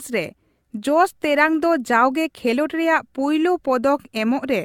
ᱨᱮ, ᱡᱚᱥ ᱛᱮᱨᱟᱝ ᱫᱚ ᱡᱟᱣᱜᱮ ᱠᱷᱮᱞᱚᱸᱰ ᱨᱮᱭᱟᱜ ᱯᱩᱭᱞᱩ ᱯᱚᱫᱚᱠ ᱮᱢᱚᱜ ᱨᱮ